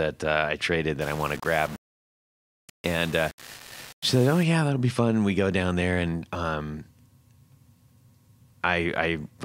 that uh, I traded that I want to grab, and uh, she said, oh yeah, that'll be fun. We go down there and um, I, I